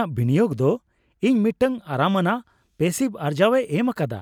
ᱵᱤᱱᱤᱭᱳᱜ ᱫᱚ ᱤᱧ ᱢᱤᱫᱴᱟᱝ ᱟᱨᱟᱢ ᱟᱱᱟᱜ ᱯᱮᱥᱤᱵᱷ ᱟᱨᱡᱟᱹᱣᱮ ᱮᱢ ᱟᱠᱟᱫᱟ